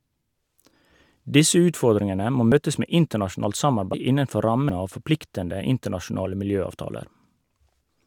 Disse utfordringene må møtes med internasjonalt samarbeid innenfor rammen av forpliktende internasjonale miljøavtaler.